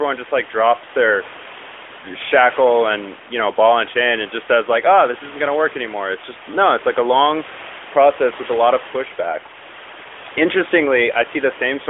everyone just like drops their shackle and you know ball and chain and just says like, oh, this isn't gonna work anymore. It's just no. It's like a long process with a lot of pushback interestingly i see the same sort